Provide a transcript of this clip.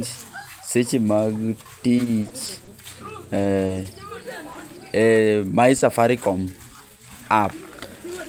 seche mag tich ee ee my safaricom app.